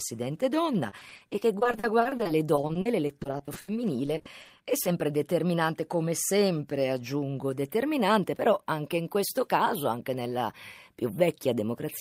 presidente donna e che guarda guarda le donne, l'elettorato femminile, è sempre determinante, come sempre aggiungo determinante, però anche in questo caso, anche nella più vecchia democrazia